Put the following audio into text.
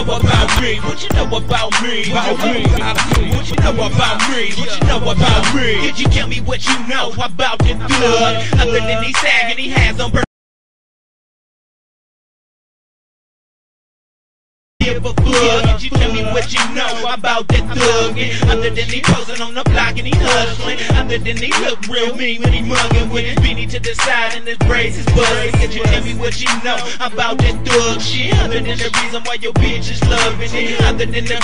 about me? What you know about me? Did you tell me what you know about this blood? Other than these saggy hands on burner give a fuck. Did you tell what you know about that thuggin'. Other than he posing on the block and he hustling. Other than he look real mean when he muggin' with his beanie to the side and his braces is Could you tell me what you know about that thug shit? Other than the reason why your bitch is loving it. Other than the